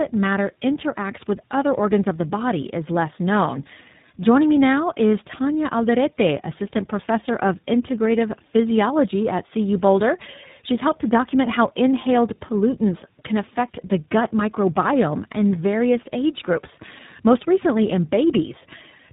matter interacts with other organs of the body is less known. Joining me now is Tanya Alderete, Assistant Professor of Integrative Physiology at CU Boulder. She's helped to document how inhaled pollutants can affect the gut microbiome in various age groups, most recently in babies.